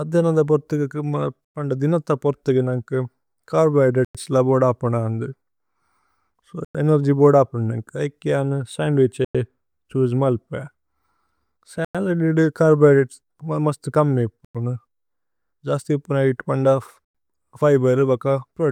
മദ്യനദ പര്ഥഗു, പന്ദ ദിനദ പര്ഥഗു നന്ഗു ചര്ബോഹ്യ്ദ്രതേസ് ലപുന്ദു ഹപുന്ദു। സോ ഏനേര്ഗ്യ് ബോധപുന്ദു നന്ഗു। ഐക്കി അനു സന്ദ്വിഛിധു തോജുജി മല്പേ। സലദ് ഇദ്ദു ചര്ബോഹ്യ്ദ്രതേസ് മസ്തു കമ്മേ ഇപ്പുനു। ജസ്ത് ഇപ്പുനു ഐത്പുന്ദ ഫിബേര് ബക